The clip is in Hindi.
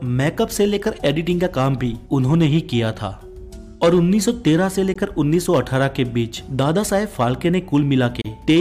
मेकअप से लेकर एडिटिंग का काम भी उन्होंने ही किया था और 1913 से लेकर 1918 के बीच दादा साहेब फाल्के ने कुल मिला